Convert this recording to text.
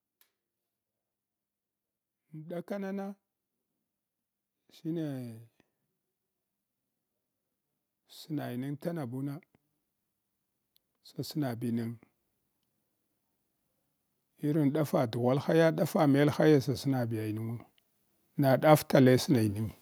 dakamang shine snaing tana buna sasnabinig irin dafa dughwalhaya ɗafa melhaya sa sininbiya yingu na ɗaf tale sanying.